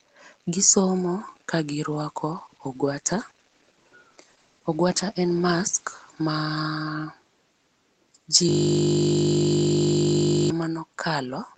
gi somo ka gi rwako ogwata. Ogwata en mask ma ji mane okalo